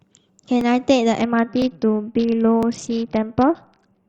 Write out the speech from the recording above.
can I take the M R T to Beeh Low See Temple